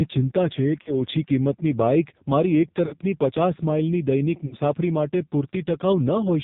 ચિંતા છે ઓછી કિંમતની બાઈક મારી એક તરફની પચાસ માઈલની દૈનિક મુસાફરી માટે પૂરતી ટકાઉ ન હોઈ